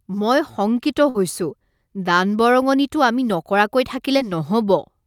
মই শংকিত হৈছোঁ! দান বৰঙনিটো আমি নকৰাকৈ থাকিলে নহ'ব।